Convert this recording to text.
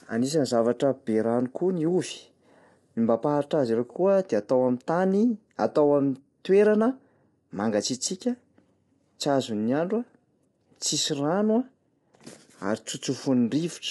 Anisan'ny zavatra be rano koa ny ovy, mba hampaharitra azy ela kokoa dia atao amin'ny tany, atao am'toerana mangatsiatsiaka, tsy azon'ny andro a, tsisy rano a, ary tsotsofin'ny rivotra